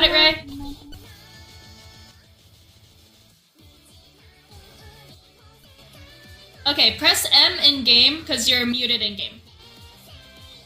it, Ray? Okay, press M in game because you're muted in game.